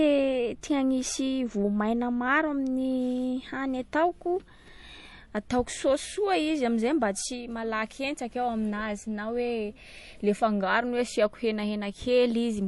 te- te hanisy voamaina maro amin’ny hany ataoko, ataoko saosy soa izy am’zay mba tsy malaky hentsaky aho aminazy. Na hoe le fangarony hoe asiàko henahena kely izy,